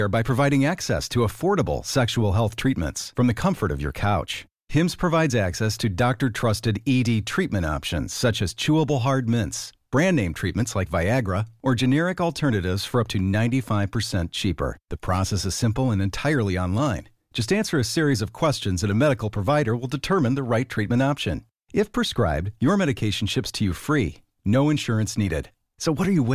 by providing access to affordable sexual health treatments from the comfort of your couch. HIMS provides access to doctor trusted ED treatment options such as chewable hard mints brand name treatments like Viagra, or generic alternatives for up to 95% cheaper. The process is simple and entirely online. Just answer a series of questions, and a medical provider will determine the right treatment option. If prescribed, your medication ships to you free, no insurance needed. So, what are you